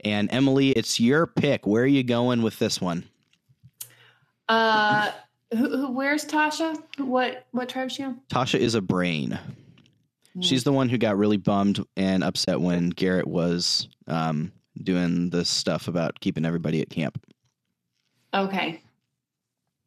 And Emily, it's your pick. Where are you going with this one? Uh, who, who where's Tasha? What what tribe she on? Tasha is a brain. Hmm. She's the one who got really bummed and upset when Garrett was um, doing this stuff about keeping everybody at camp. Okay.